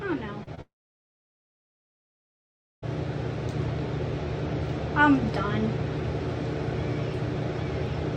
I'm done.